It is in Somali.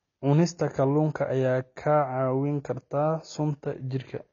Cunista kalluunka ayaa kaa caawin karta sunta jirka.